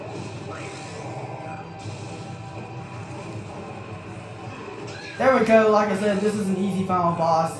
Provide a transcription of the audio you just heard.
There we go. Like I said, this is an easy final boss,